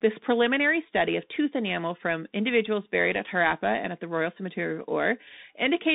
This preliminary study of tooth enamel from individuals buried at Harappa and at the Royal Cemetery of Ur indicates